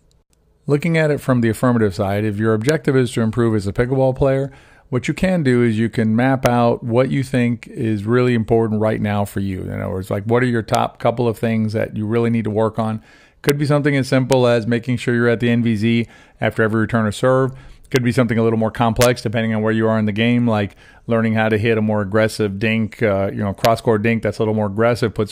Looking at it from the affirmative side, if your objective is to improve as a pickleball player, what you can do is you can map out what you think is really important right now for you. In other words, like what are your top couple of things that you really need to work on? Could be something as simple as making sure you're at the NVZ after every return or serve. Could be something a little more complex depending on where you are in the game, like learning how to hit a more aggressive dink, uh, you know, cross court dink that's a little more aggressive, puts